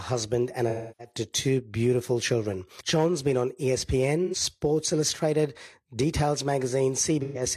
husband, and a to two beautiful children. Jon's been on ESPN, Sports Illustrated, Details Magazine, CBS,